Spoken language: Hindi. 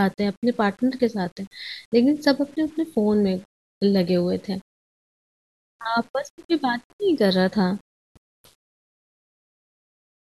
साथ हैं अपने पार्टनर के साथ हैं लेकिन सब अपने अपने फोन में लगे हुए थे आपस में कोई बात ही नहीं कर रहा था